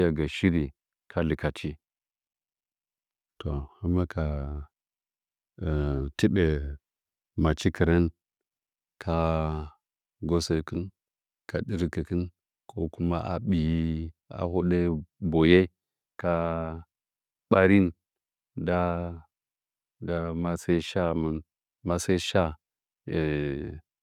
gɚ shiri ka lɨkaci to hɨmɚ ka tɨbɚ machi kɨrɚn ka nggosɚkɨh ka dɨrkikih a bii a hoɗɚ boye ka ɓarin nda nda asɚ shamɨn masɚ sha